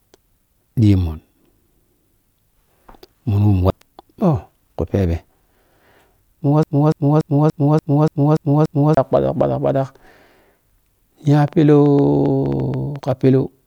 ɗiimun munmu oo ku pheɓe mu woso phazag pghazag phazag nya peelow ka peelow